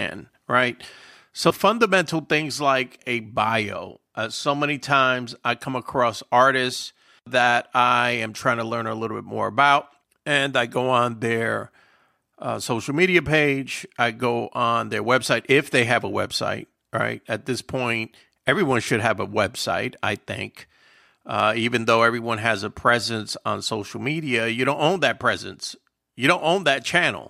can, right? So, fundamental things like a bio, uh, so many times I come across artists that I am trying to learn a little bit more about, and I go on their uh, social media page, I go on their website if they have a website, right? At this point, everyone should have a website, I think. Uh, even though everyone has a presence on social media, you don't own that presence. You don't own that channel,